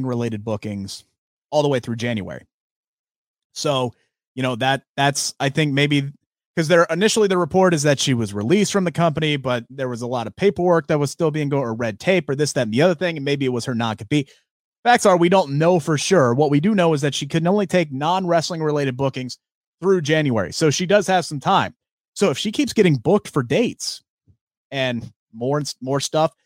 related bookings all the way through January. So, you know, that that's I think maybe because there initially the report is that she was released from the company, but there was a lot of paperwork that was still being or red tape or this, that, and the other thing. And maybe it was her not compete. Facts are we don't know for sure. What we do know is that she can only take non wrestling related bookings through January. So she does have some time. So if she keeps getting booked for dates and more more stuff,